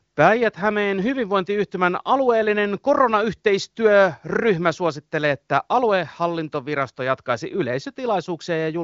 Päijät-Hämeen hyvinvointiyhtymän alueellinen koronayhteistyöryhmä suosittelee, että aluehallintovirasto jatkaisi yleisötilaisuuksia ja